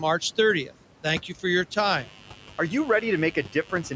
March 30th. Thank you for your time. Are you ready to make a difference in